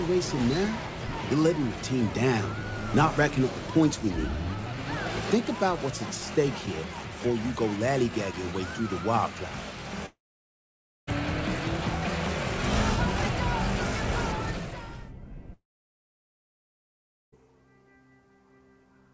racing now, you're letting the team down, not racking up the points we need. Think about what's at stake here before you go lallygag your way through the wildflower.